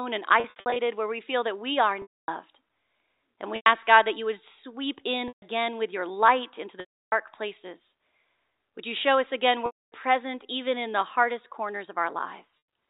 and isolated, where we feel that we are loved. And we ask, God, that you would sweep in again with your light into dark places. Would you show us again where present, even in the hardest corners of our lives?